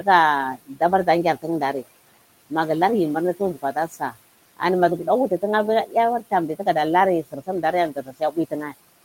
dzilika dabardzi angyar tine nda tsuwai ndari magi lar yimmi nheh tsu dzu batasa ani ma dzi kudi wulti sir sum ndar ani